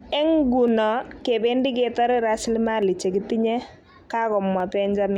''Eng nguno kebendi ketore raslimali che kitinye,''kakomwa Benjamin.